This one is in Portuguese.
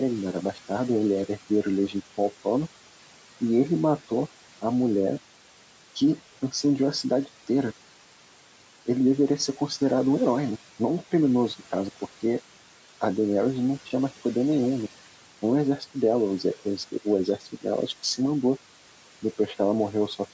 ele não era bastardo, ele era herdeiro legítimo ao trono, e ele matou a mulher que incendiou a cidade inteira. Ele deveria ser considerado um herói, né? Não um criminoso, no caso, porque a Daenerys não tinha mais poder nenhum, né? Nem o exército dela, o, ex- o ex- o exército dela acho que se mandou. Depois que ela morreu, só